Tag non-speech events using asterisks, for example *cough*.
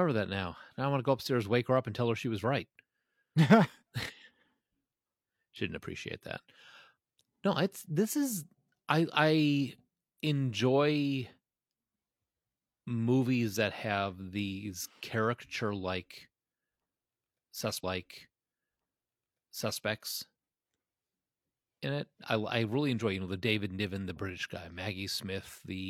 that now. Now I want to go upstairs, wake her up, and tell her she was right." *laughs* she didn't appreciate that. No, it's this is I I enjoy movies that have these caricature like suspects in it. I, I really enjoy, you know, the David Niven, the British guy, Maggie Smith, the